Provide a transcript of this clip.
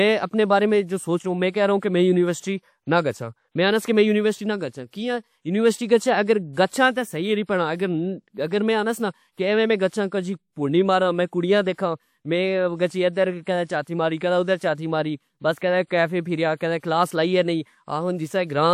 میں اپنے بارے میں جو سوچ رہا ہوں میں کہ رہا ہوں میں کہ آکھنا کہ میں یونیورسٹی نا گچھا کیا یونیورسٹی گچھا تہ سہی کری پڑا اگر میں آناس نا ایویں میں گچھاں پونڈی مارا میں کڑیاں دیکھا میں ایدر چاتی ماری کدہ ادھر پھریا کدہ کلاس لائی یا نی آکھن جسرہ گراں